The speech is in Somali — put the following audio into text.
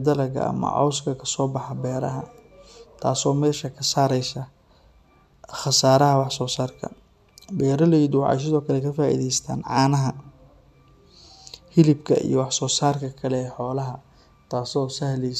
dalagga ama cawska kasoo baxa beeraha, taasoo meesha ka saaraysa khasaaraha wax soo saarka. Beeraleydu waxay sidoo kale ka faa’iidaystaan caanaha, hilibka, iyo wax soo saarka kale ee xoolaha, taasoo u sahlaysa